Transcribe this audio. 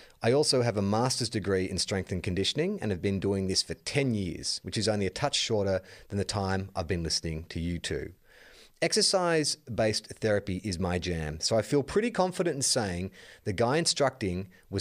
I also have a master's degree in strength and conditioning and have been doing this for 10 years, which is only a touch shorter than the time I've been listening to you two. Exercise based therapy is my jam, so I feel pretty confident in saying the guy instructing was